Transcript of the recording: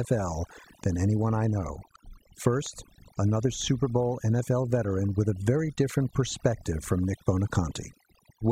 NFL than anyone I know. First, another Super Bowl NFL veteran with a very different perspective from Nick Buoniconti.